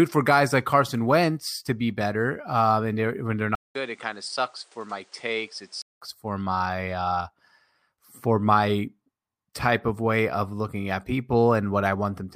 for guys like Carson Wentz to be better. Uh, and they're, when they're not good, it kind of sucks for my takes. It sucks for my uh, for my type of way of looking at people and what I want them to